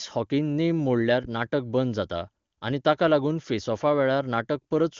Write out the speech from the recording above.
हॉकींत नेम मोडल्यार नाटक बंद जाता, आनी ताका लागून फेसऑफावेळार नाटक परत